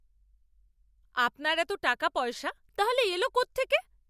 আপনার এত টাকাপয়সা তাহলে এলো কোত্থেকে?